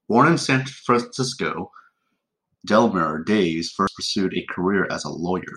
Born in San Francisco, Delmer Daves first pursued a career as a lawyer.